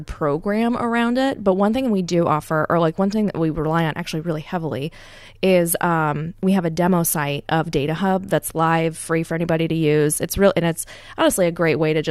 program around it. But one thing we do offer, or like one thing that we rely on actually really heavily, is um, we have a demo site of Data Hub that's live, free for anybody to use. It's real, and it's honestly a great way to